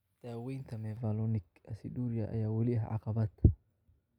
Daaweynta mevalonic aciduria ayaa weli ah caqabad.